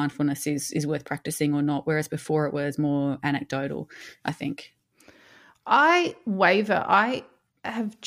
mindfulness is is worth practicing or not whereas before it was more anecdotal i think i waver i have